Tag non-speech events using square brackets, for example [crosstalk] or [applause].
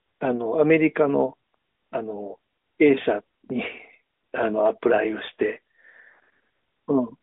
あの、アメリカの、あの、A 社に [laughs] あの、アプライをして、うん。